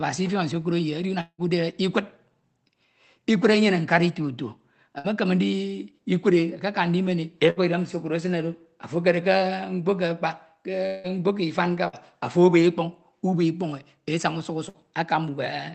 ifiọk nsie eye, edi unam kuuede ikud. Ikud enyene nkari tutu. emekeme ndikude akaka ndimen e. Eduk ikpok nsie okro esine do, ofo ekete ke mkpo eke akpa, ke mkpo eke ifanke aba, afo ebe ọkpọn̄ ube ukpọn̄ e esan̄s usuk usuk aka mbubehe